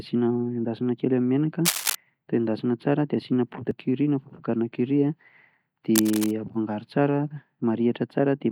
asina endasina kely amin'ny menaka de endasina tsara de asina poudrana curry na vovokana curry de afangaro tsara marihitra tsara de